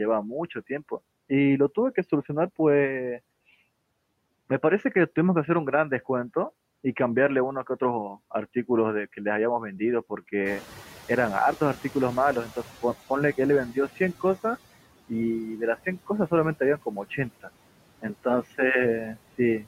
lleva mucho tiempo. Y lo tuve que solucionar, pues me parece que tuvimos que hacer un gran descuento y cambiarle uno que otros artículos de, que les habíamos vendido porque eran hartos artículos malos. Entonces pon- ponle que él le vendió 100 cosas y de las 100 cosas solamente habían como ochenta Entonces, sí,